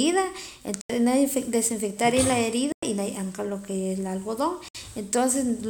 herida y na y'eem qa lo que es la algodón